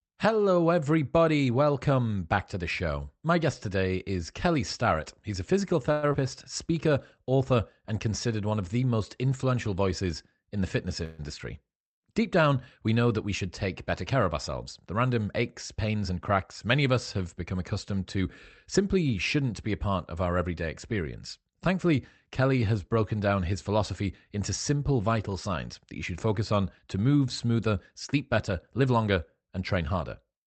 Hello, everybody. Welcome back to the show. My guest today is Kelly Starrett. He's a physical therapist, speaker, author, and considered one of the most influential voices in the fitness industry. Deep down, we know that we should take better care of ourselves. The random aches, pains, and cracks many of us have become accustomed to simply shouldn't be a part of our everyday experience. Thankfully, Kelly has broken down his philosophy into simple vital signs that you should focus on to move smoother, sleep better, live longer, and train harder.